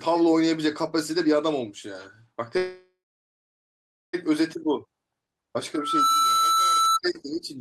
tavla oynayabilecek kapasitede bir adam olmuş yani. Bak tek özeti bu. Başka bir şey değil yani. O kadar variyetin içinde,